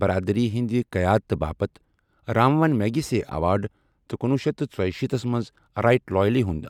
برادری ہندِ قیادتہٕ باپتھ رامون میگسیسے ایوارڈ تہٕ کنوُہ شیٚتھ تہٕ ژۄیہِ شیٖتس منٛز رائٹ لائیولی ہُنڈ